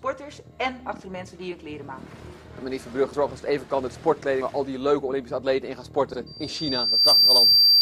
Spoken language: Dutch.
sporters en achter de mensen die hun kleren maken. meneer Verbrugge, zorg als het even kan dat sportkleding waar al die leuke Olympische atleten in gaan sporten in China, dat prachtige land,